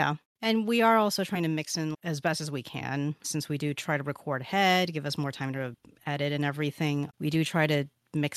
Yeah. And we are also trying to mix in as best as we can since we do try to record ahead, give us more time to edit and everything. We do try to mix